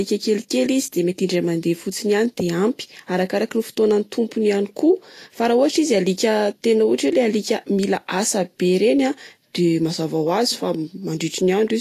alika kelikely izy dia mety indray fotsiny ihany de ampy, arakaraky ny fotoan'ny tompony ihany koa. Fa raha ohatra izy alika- tena ohatra hoe le alika mila asa be reny a, de mazava ho azy fa mandritra ny andro